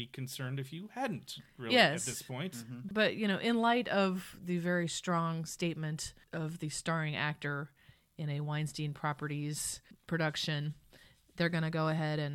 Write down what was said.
be concerned if you hadn't really yes. at this point. Mm-hmm. But, you know, in light of the very strong statement of the starring actor in a Weinstein Properties production, they're going to go ahead and,